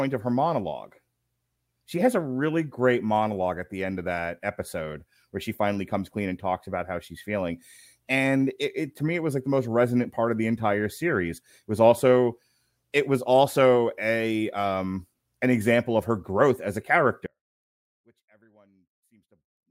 point of her monologue. She has a really great monologue at the end of that episode where she finally comes clean and talks about how she's feeling and it, it, to me it was like the most resonant part of the entire series it was also it was also a um an example of her growth as a character